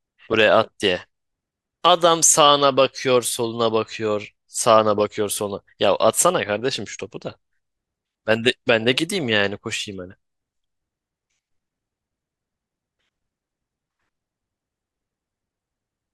buraya at diye. Adam sağına bakıyor, soluna bakıyor, sağına bakıyor, soluna. Ya atsana kardeşim şu topu da. Ben de ben de gideyim yani koşayım hani.